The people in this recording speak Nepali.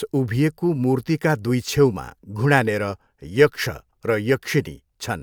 उभिएको मूर्तिका दुई छेउमा घुँडानेर यक्ष र यक्षिनी छन्।